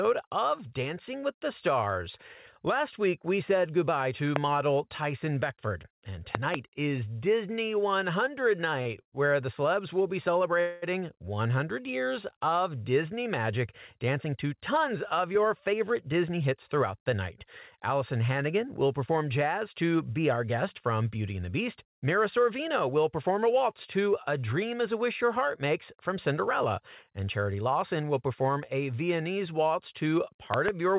of Dancing with the Stars. Last week we said goodbye to model Tyson Beckford, and tonight is Disney 100 night, where the celebs will be celebrating 100 years of Disney magic, dancing to tons of your favorite Disney hits throughout the night. Alyson Hannigan will perform jazz to Be Our Guest from Beauty and the Beast. Mira Sorvino will perform a waltz to A Dream is a Wish Your Heart Makes from Cinderella, and Charity Lawson will perform a Viennese waltz to Part of Your